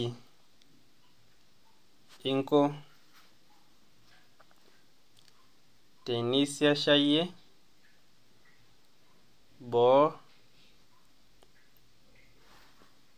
inko tenisesiayie boo